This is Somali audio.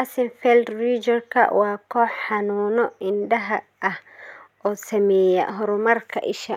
Axenfeld Riegerka waa koox xanuuno indhaha ah oo saameeya horumarka isha.